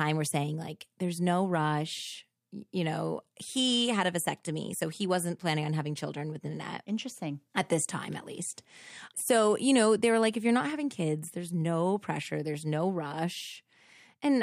time were saying, like, there's no rush you know, he had a vasectomy, so he wasn't planning on having children with Nanette. Interesting. At this time, at least. So, you know, they were like, if you're not having kids, there's no pressure, there's no rush. And